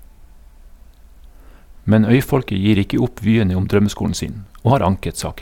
Men øyfolket gir ikke opp vyene om drømmeskolen sin, og har anket saken.